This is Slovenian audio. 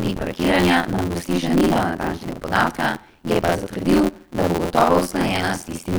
parkiranja nam Gostiša ni dal natančnega podatka, je pa zatrdil, da bo gotovo usklajena s tistimi